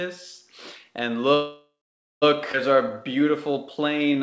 this. And look, there's our beautiful plane.